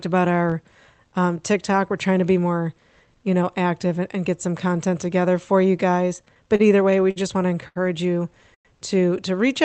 about our um, TikTok. We're trying to be more, you know, active and, and get some content together for you guys. But either way, we just want to encourage you to to reach